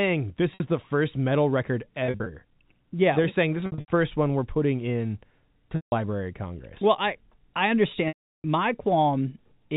saying this is the first metal record ever. Yeah. They're saying this is the first one we're putting in to Library of Congress. Well, I I understand My qualm